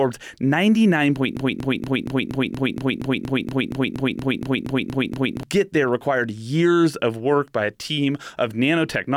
99.965% get there required years of work by a team of nanotechnologists